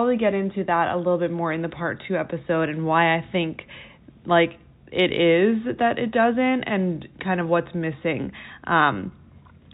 probably get into that a little bit more in the part two episode and why I think like it is that it doesn't and kind of what's missing. Um,